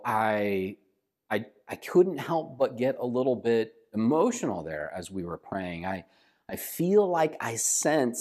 I I, I couldn't help but get a little bit emotional there as we were praying. I, I feel like I sensed